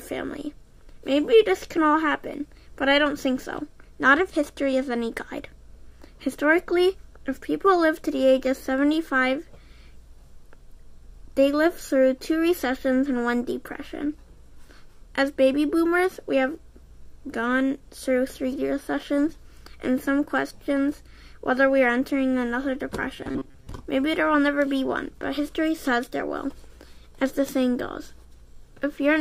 family. Maybe this can all happen, but I don't think so. Not if history is any guide. Historically, if people live to the age of 75, they lived through two recessions and one depression. As baby boomers, we have gone through three recessions, and some questions whether we are entering another depression. Maybe there will never be one, but history says there will. As the saying goes, if your